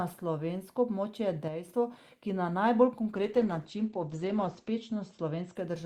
na slovensko območje je dejstvo, ki na najbolj konkreten način povzema uspešnost slovenske